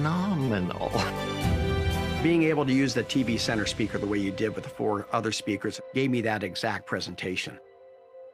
phenomenal. Being able to use the TV center speaker the way you did with the four other speakers gave me that exact presentation.